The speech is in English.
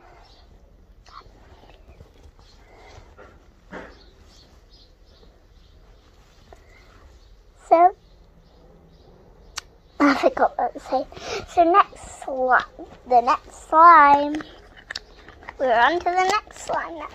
So, so I forgot what to say. So next slime. The next slime. We're on to the next slime.